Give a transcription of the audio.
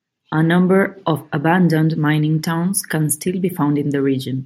A number of abandoned mining towns can still be found in the region.